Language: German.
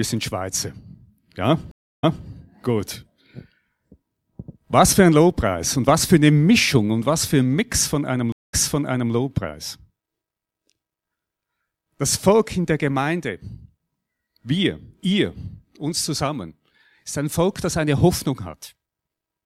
sind Schweizer. Ja? Gut. Was für ein Lobpreis und was für eine Mischung und was für ein Mix von einem Lobpreis. Das Volk in der Gemeinde, wir, ihr, uns zusammen, ist ein Volk, das eine Hoffnung hat.